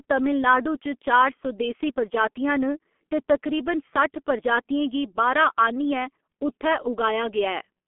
तमिलनाडु च चार स्वदेसी प्रजातियां न ते तकरीबन सट्ठ प्रजातियें गी बाह्‌‌रा आह्‌‌‌न्नियै उत्थै उगाया गेआ ऐ।